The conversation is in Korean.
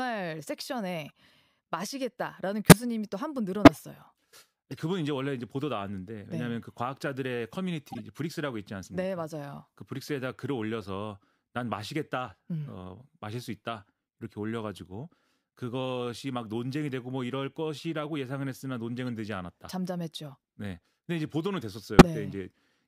주말 섹션에 마시겠다라는 교수님이 또 한 분 늘어났어요. 예, 그분 이제 원래 이제 보도 나왔는데 네. 왜냐하면 네. 그 과학자들의 커뮤니티 브릭스라고 있지 않습니까? 네 맞아요. 그 브릭스에다 글을 올려서 난 마시겠다, 음. 어, 마실 수 있다 이렇게 올려가지고 그것이 막 논쟁이 되고 뭐 이럴 것이라고 예상을 했으나 논쟁은 되지 않았다. 잠잠했죠. 네. 근데 이제 보도는 됐었어요. 그때 네. 이제